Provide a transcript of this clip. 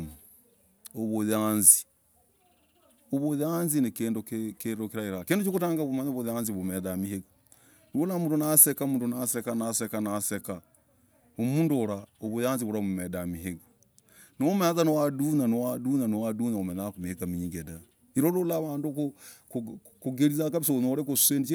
hovuzii uyazii uvuyazii nikinduu kilayai sana kinduu yakutangah umanye vuyazii imendaa no ulah mnduu nasekah nasekah nasekah mnduu ulah vuyazii umenda miingah no manyah vuzaa wadunyaaa wadunyaaa wadunyaaa umenyakuu mingaa vunyingi dah nololah vanduu koo ugerizukuuzisendii